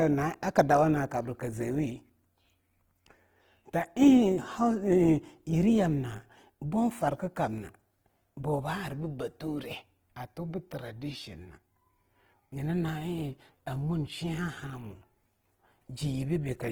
gade ak dawa na kabra klzewi? ta eing hu yiryamna bofarkkamna, bo ba ar b bature ato btradition na nyina na'a eing a monshen hahamo jiyi habi